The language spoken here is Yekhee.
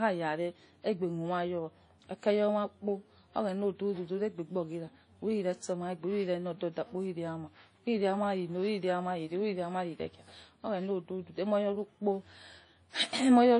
odududu regbe olise ghe ma ure lodo da kpo ure ama ure ma irere ireicekha oghena odu imo ya